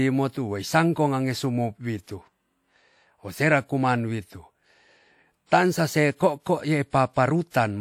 mo tu weisangko ngange sumo witu. o sera kuman witu tan sase koko ye paparutan